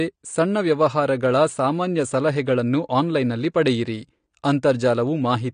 ಸಣ್ಣ ವ್ಯವಹಾರಗಳ ಸಾಮಾನ್ಯ ಸಲಹೆಗಳನ್ನು ಆನ್ಲೈನ್ನಲ್ಲಿ ಪಡೆಯಿರಿ, ಅಂರ್ತಜಾಲವು